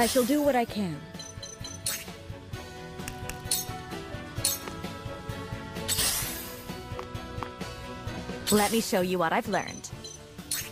shall do what I can. Let me show you what I've learned.